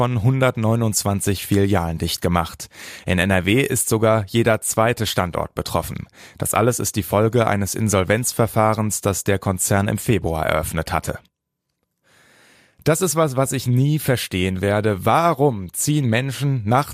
von 129 Filialen dicht gemacht. In NRW ist sogar jeder zweite Standort betroffen. Das alles ist die Folge eines Insolvenzverfahrens, das der Konzern im Februar eröffnet hatte. Das ist was, was ich nie verstehen werde. Warum ziehen Menschen nachts